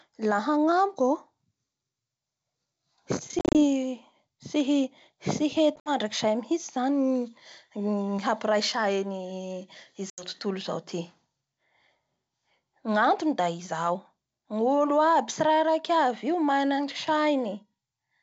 Laha agnamiko o, tsy-tsy- hety mandrakizay mihintsy zany ny hampiray say an'izao tontolo izao ity. gnantony da izao: ny olo aby tsirairaiky avy io mana ny sainy.